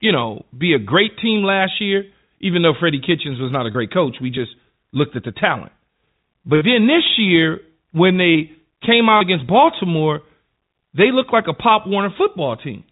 you know be a great team last year, even though Freddie Kitchens was not a great coach. We just looked at the talent. But then this year, when they came out against Baltimore, they looked like a Pop Warner football team.